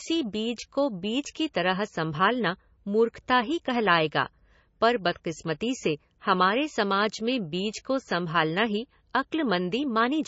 किसी बीज को बीज की तरह संभालना मूर्खता ही कहलाएगा, पर बदक़िस्मती से हमारे समाज में बीज को संभालना ही अक्लमंदी मानी